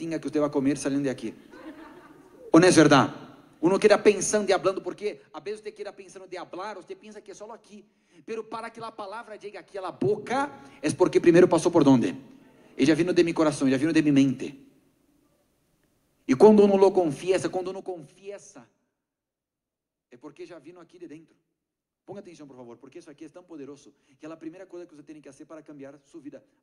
tinga que você vai comer saindo de aqui. Ou não é verdade? não queira pensando e hablando, porque a vez você queira pensando de falar, você pensa que é só aqui. Mas para que a palavra chegue aqui à boca, é porque primeiro passou por onde? Ele é já vindo de meu coração, é já vindo de minha mente. E quando não lo confessa, quando não confessa, é porque já vindo aqui de dentro. Ponga atenção, por favor, porque isso aqui é tão poderoso que é a primeira coisa que você tem que fazer para cambiar sua vida,